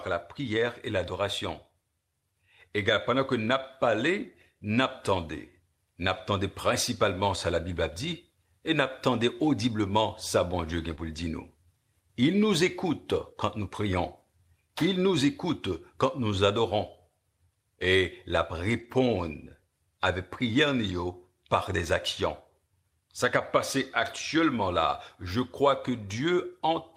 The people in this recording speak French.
la prière et l'adoration. Et pendant que n'a parlé, n'attendez. principalement sa la Bible a dit, et n'attendez audiblement sa bon Dieu qui le dit nous. Il nous écoute quand nous prions qu'ils nous écoute quand nous adorons et la réponde avec prière par des actions. Ça qu'a passé actuellement là, je crois que Dieu entend